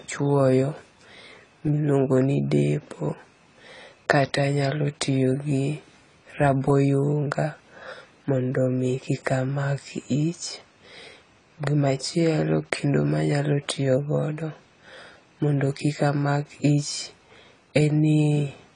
michuoyo miluongo' ni depo kata anyalo tiyo gi raboyunga mondo mi kik amak yich, gimachielo manyalo tiyogodo mondo kik amak ich en ni